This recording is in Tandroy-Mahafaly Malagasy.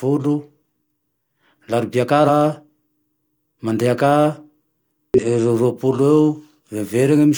folo, larobia ka ka mandeha ka ady roapolo eo, miveriny